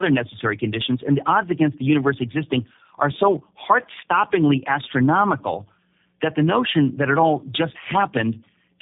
other necessary conditions, and the odds against the universe existing are so heart stoppingly astronomical that the notion that it all just happened